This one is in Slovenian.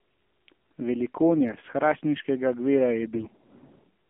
Velikonja, s hrastniškega gverka, je bil!